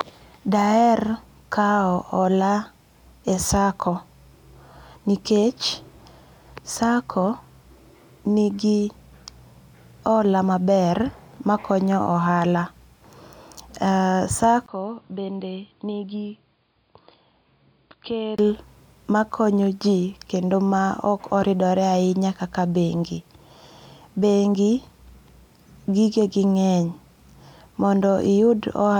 Daher kawo hola e sako nikech sako nigi hola maber makonyo ohala aa, sako bende nigi kel makonyo ji kendo ma ok oridore ahinya kaka bengi', bengi gikegi nge'ny mondo iyud